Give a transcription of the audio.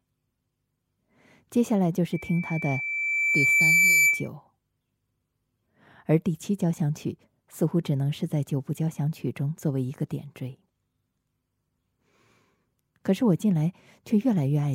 接下来就是听他的第三六九，而第七交响曲似乎只能是在九部交响曲中作为一个点缀。可是我近来却越来越爱